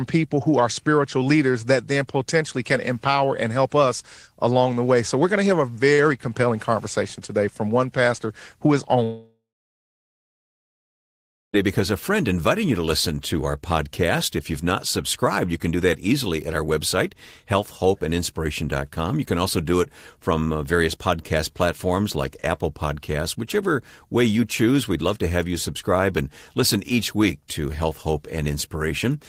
people who are spiritual leaders that then potentially can empower and help us along the way. So we're going to have a very compelling conversation today from one pastor who is on today because a friend inviting you to listen to our podcast. If you've not subscribed, you can do that easily at our website, healthhopeandinspiration.com. You can also do it from uh, various podcast platforms platforms like Apple Podcasts. Whichever way you choose, we'd love to have you subscribe and listen each week to Health, Hope, and Inspiration.